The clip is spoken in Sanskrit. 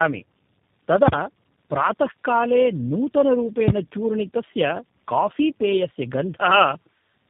तदा प्रातःकाले नूतनरूपेण चूर्णितस्य काफ़ीपेयस्य गन्धः